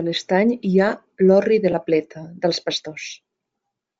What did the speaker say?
de l'estany hi ha l'Orri de la Pleta dels Pastors.